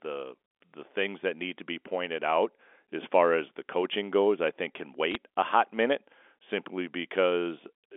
the the things that need to be pointed out as far as the coaching goes, I think can wait a hot minute simply because